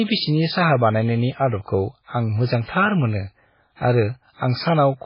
बिसिनि साहा बानायनायनि आदबखौ आं मोजांथार मोनो आरो आं सानाव